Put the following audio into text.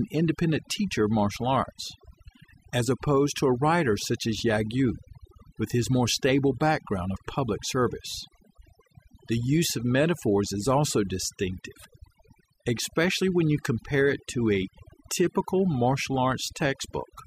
independent teacher of martial arts, as opposed to a writer such as Yagyu, with his more stable background of public service. The use of metaphors is also distinctive, especially when you compare it to a typical martial arts textbook,